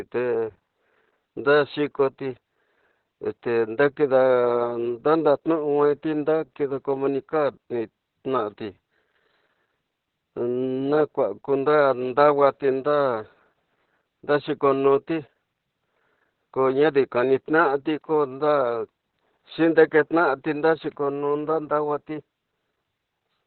te ndide xikonti nda ndidi, ndandatu nweti nda kida comunicar ti na kua nda ndawuati nda xikonti, ko nda xikonti konda xindeketnati nda xikonu nda ndawati